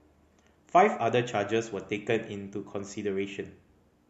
five other charges were taken into consideration